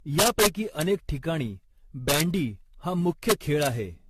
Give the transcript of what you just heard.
यापैकी अनेक ठिकाणी बॅंडी हा मुख्य खेळ आहे.